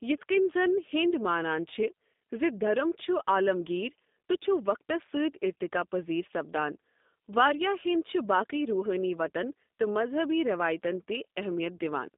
یِتھ کٔنۍ زن ہیندِ مانان چھِ زِ دھرم چھُ عالَمگیٖر تہٕ چھُ وقتس سۭتۍ اِرتِقا پذیٖر سپدان واریاہ ہیندِ چھِ باقٕے روحٲنی وتَن تہٕ مذہبی روایتن تہِ اہمِیَت دِوان ۔